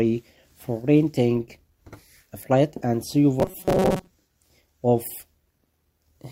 for renting a flat and silver four of